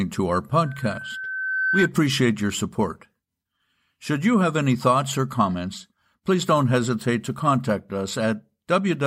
to our podcast. We appreciate your support. Should you have any thoughts or comments, please don't hesitate to contact us at